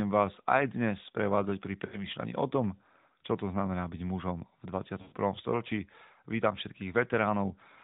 vás aj dnes prevádzať pri premyšľaní o tom, čo to znamená byť mužom v 21. storočí. Vítam všetkých veteránov,